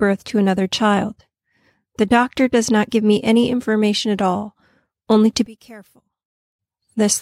birth to another child. The doctor does not give me any information at all, only to be careful. This